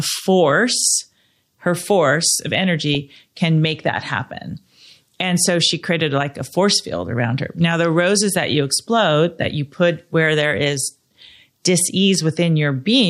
force, her force of energy can make that happen. And so she created like a force field around her. Now, the roses that you explode, that you put where there is dis-ease within your being,